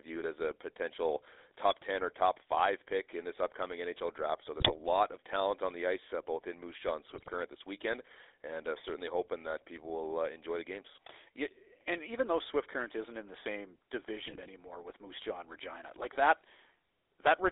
viewed as a potential top 10 or top five pick in this upcoming NHL draft. So, there's a lot of talent on the ice, uh, both in Moose Jaw and Swift Current this weekend, and uh, certainly hoping that people will uh, enjoy the games. Yeah and even though Swift Current isn't in the same division anymore with Moose Jaw and Regina, like that that